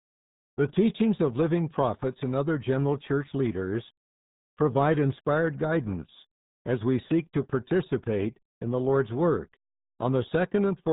The teachings of living prophets and other general church leaders provide inspired guidance as we seek to participate in the Lord's work. On the second and fourth